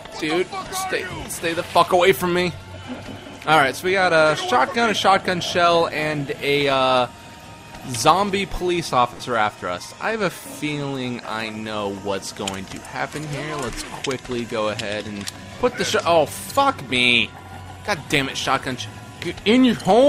Dude, stay, stay the fuck away from me. Alright, so we got a shotgun, a shotgun shell, and a, uh, zombie police officer after us. I have a feeling I know what's going to happen here. Let's quickly go ahead and put the shot. Oh, fuck me. God damn it, shotgun. Sh Get in your home.